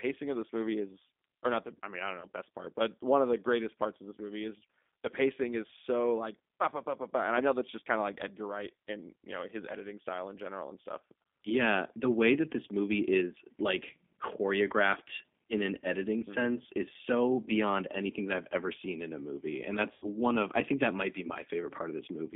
pacing of this movie is or not the I mean I don't best part, but one of the greatest parts of this movie is the pacing is so like bah, bah, bah, and I know that's just kind of like Edgar Wright and you know his editing style in general and stuff. Yeah, the way that this movie is like choreographed in an editing mm-hmm. sense mm-hmm. is so beyond anything that I've ever seen in a movie. And that's one of I think that might be my favorite part of this movie